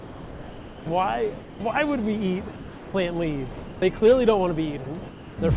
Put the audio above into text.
Why, why would we eat plant leaves? They clearly don't want to be eaten. They're